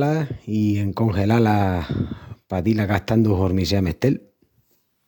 i encongelá-las pa di-las gastandu hormi sea mestel.